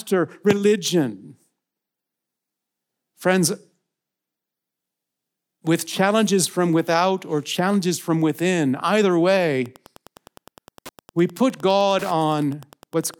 religion. Friends, with challenges from without or challenges from within, either way, we put God on what's